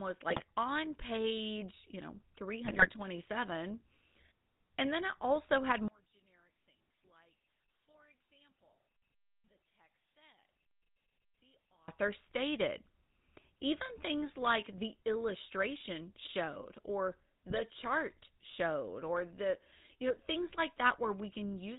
was like on page, you know, 327. And then it also had more generic things like, for example, the text said, the author stated, even things like the illustration showed or the chart showed or the you know things like that where we can use